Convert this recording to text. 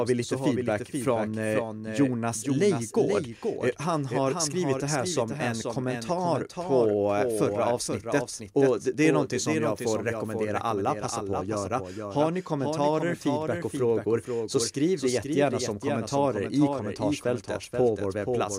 främst så har vi lite feedback från eh, Jonas Leigård. Eh, han har skrivit det här som en kommentar på förra avsnittet och det är någonting som jag får rekommendera alla passa på att göra. Har ni kommentarer, feedback och frågor så skriv det jättegärna som kommentarer i kommentarsfältet på vår